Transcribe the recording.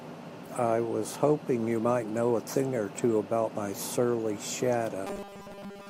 I was hoping you might know a thing or two about my surly shadow?